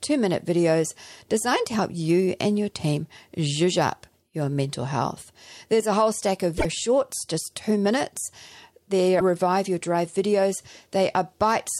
two minute videos designed to help you and your team zhuzh up your mental health? There's a whole stack of shorts, just two minutes. They're Revive Your Drive videos. They are bite